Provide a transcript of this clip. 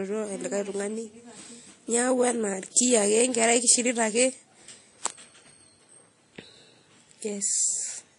elikai tungani niaku enadia ake enkerai keishirita ake